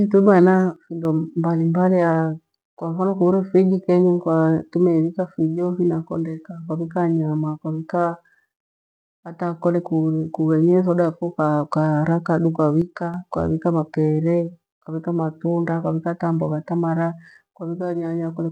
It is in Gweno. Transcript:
tachitumiwa hena mambo mbalimbali kwa mfano kuuro friji kenyi kwatumia irika fijo vina kondeka kwa vika nyama kwavika hata kole kuleghire thoda yafo ukara kadu kwavika, kwavika mapere, kwavika matunda, kwavika hata mboga, ta mara kwavika nyanya. Kole